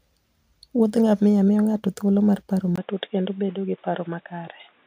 Wuoth ngamia miyo ng'ato thuolo mar paro matut kendo bedo gi paro makare.